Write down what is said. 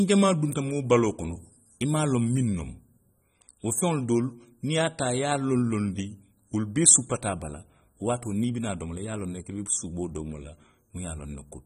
jamaa dunta moo baloo kono. i maŋ a loŋ miŋ noŋ. wo feŋo doolu niŋ i ye a taa, i ye a lonlonndi, wolu bee suppata a bala. wo waatoo niŋ i bi naa a domo la. i ye a loŋ ne i be suboo domoo le la muŋ ye a loŋ ne ko